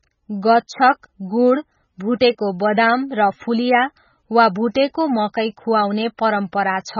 गच्छक, गुँड, भुटेको बदाम र फुलिया वा भुटेको मकै खुवाउने परम्परा